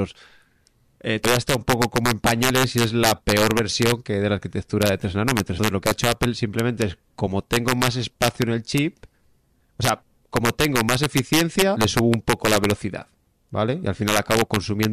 eh, todavía está un poco como en pañales y es la peor versión que de la arquitectura de 3 nanómetros. Entonces lo que ha hecho Apple simplemente es, como tengo más espacio en el chip, o sea, como tengo más eficiencia, le subo un poco la velocidad, ¿vale? Y al final acabo consumiendo